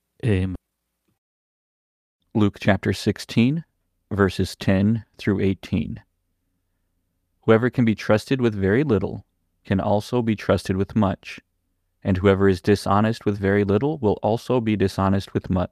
Amen. Luke chapter 16, verses 10 through 18. Whoever can be trusted with very little can also be trusted with much, and whoever is dishonest with very little will also be dishonest with much.